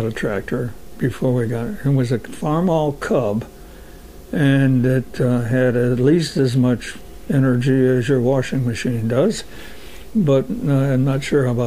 a tractor before we got it. It was a Farmall Cub, and it uh, had at least as much energy as your washing machine does, but uh, I'm not sure about